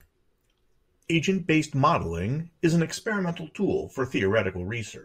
Agent-based modeling is an experimental tool for theoretical research.